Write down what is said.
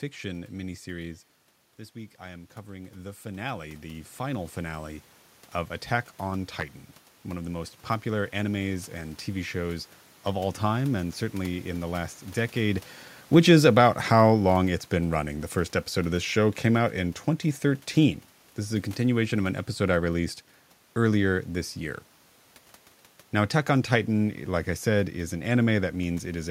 Fiction miniseries. This week, I am covering the finale, the final finale of Attack on Titan, one of the most popular animes and TV shows of all time, and certainly in the last decade, which is about how long it's been running. The first episode of this show came out in 2013. This is a continuation of an episode I released earlier this year. Now, Attack on Titan, like I said, is an anime. That means it is